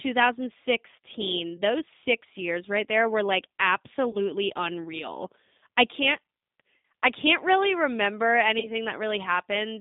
2016, those six years right there were like absolutely unreal. I can't I can't really remember anything that really happened